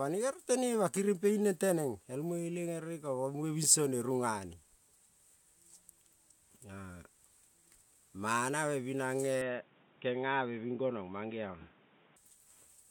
pane gerel tene-ma kiringpe in-neng teneng el mueleng ere ika munge binso ne nunga ne, manave bing nang kenga-be bing gonong mangevionga